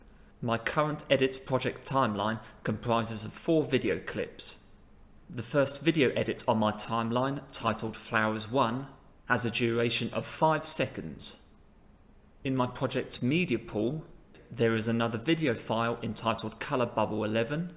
My current edit project timeline comprises of four video clips. The first video edit on my timeline, titled Flowers 1, has a duration of 5 seconds. In my project media pool, there is another video file entitled Color Bubble 11